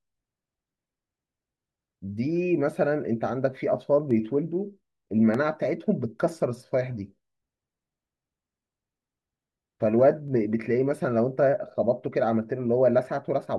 دي مثلا انت عندك في اطفال بيتولدوا المناعه بتاعتهم بتكسر الصفائح دي فالواد ب- بتلاقيه مثلا لو انت خبطته كده عملت له اللي هو لسعته لسعه